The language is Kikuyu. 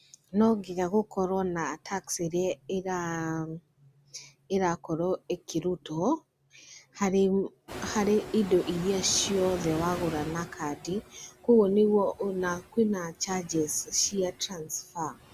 No nginya gũkorwo na tax ĩrĩa ĩrakorwo ĩkĩrutwo harĩ indo irĩa ciothe wagũra na kandi. Koguo nĩguo, na kwĩ na charges cia transfer